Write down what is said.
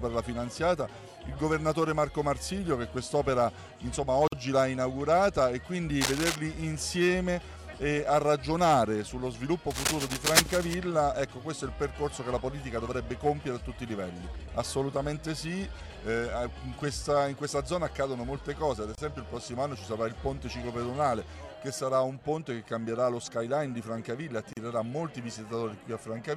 l'ha finanziata, il governatore Marco Marsiglio, che quest'opera insomma, oggi l'ha inaugurata, e quindi vederli insieme e a ragionare sullo sviluppo futuro di Francavilla, ecco questo è il percorso che la politica dovrebbe compiere a tutti i livelli. Assolutamente sì, eh, in, questa, in questa zona accadono molte cose, ad esempio il prossimo anno ci sarà il ponte ciclopedonale che sarà un ponte che cambierà lo skyline di Francavilla, attirerà molti visitatori qui a Francavilla,